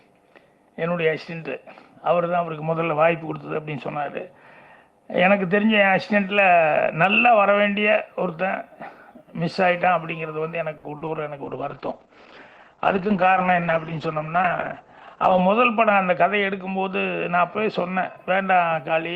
என்னுடைய அசிஸ்டண்ட்டு அவர் தான் அவருக்கு முதல்ல வாய்ப்பு கொடுத்தது அப்படின்னு சொன்னார் எனக்கு தெரிஞ்ச என் அசிஸ்டண்ட்டில் நல்லா வர வேண்டிய ஒருத்தன் மிஸ் ஆகிட்டான் அப்படிங்கிறது வந்து எனக்கு உள்ளூரில் எனக்கு ஒரு வருத்தம் அதுக்கும் காரணம் என்ன அப்படின்னு சொன்னோம்னா அவன் முதல் படம் அந்த கதையை எடுக்கும்போது நான் அப்போயே சொன்னேன் வேண்டாம் காளி